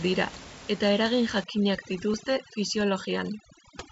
dira eta eragin jakinak dituzte fisiologian.